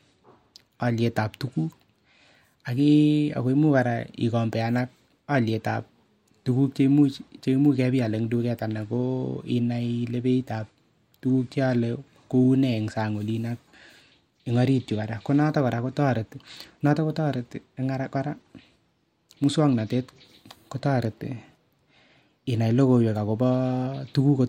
alyetab tuguk akii ako imuch kora ikombean ak alyetab tuguk cheimuch kebial en duket anan inai beitab tuguk cheale kounee en sang olin noo en orit yu koraa ko noto kora kotoret en ngoraa muswoknotet kotoreti inai logoiwek akobo tuguk